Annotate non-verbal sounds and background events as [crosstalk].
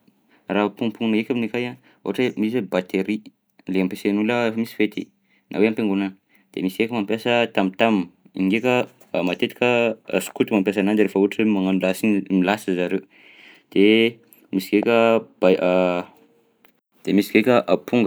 [hesitation] raha pompohina eka aminay akagny ohatra hoe misy hoe batery le ampiasain'olona rehefa misy fety na hoe am-piangonana, de misy eka mampiasa tam-tam, iny ndraika [hesitation] matetika [hesitation] skoto mampiasa ananjy rehefa ohatra hoe magnano lasy igny z- milasy zareo, de misy ndraika ba- [hesitation] de misy ndraika amponga,